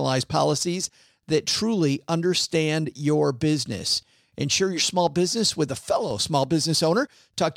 policies that truly understand your business. Insure your small business with a fellow small business owner. Talk